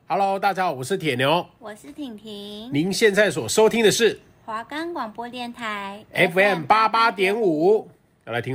Hello，大家好，我是铁牛，我是婷婷。您现在所收听的是华冈广播电台 FM 八八点五，要来听